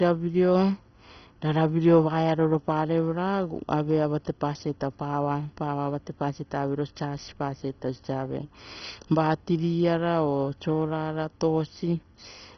ravireo, ra ravireo vaia rorore ve, ave vatesa gorua. Avero gorua vatepasa vatiri, ravireopara, torch,